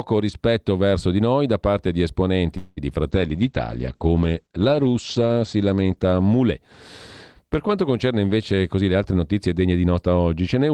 rispetto verso di noi da parte di esponenti di Fratelli d'Italia come la russa si lamenta Mulet. Per quanto concerne invece così le altre notizie degne di nota oggi, ce n'è